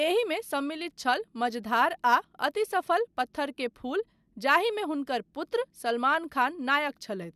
एहिमे सम्मिलित छल 'मझधार' आ अति सफल 'पत्थर के फूल' जाहिमे हुनकर पुत्र सलमान खान नायक छलथि।